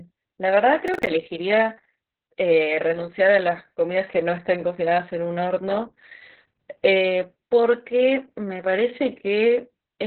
la verdad, creo que elegiría eh, renunciar a las comidas que no estén cocinadas en un horno Eh, porque me parece que es